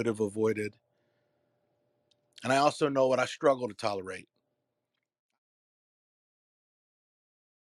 have avoided. And I also know what I struggle to tolerate. I've learned that I can hang with failure.